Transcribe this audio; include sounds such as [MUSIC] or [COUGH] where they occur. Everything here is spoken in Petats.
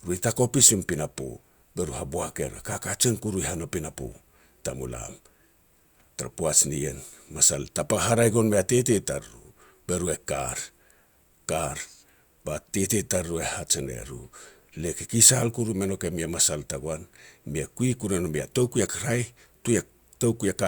be takopis i rim pinapo. Be ru haboak er a ka kajen koru hana pinapo tamulam. Tara poaj ni ien, masal tapa haraeh gon mei a titi tariru. Be ru e kar, kar ba titi tariru e hat ene ru, "Elia kikisal koru me nouk e mi a masal tagoan. Me kui koru e no mi a toukui a raeh [NOISE] toukui a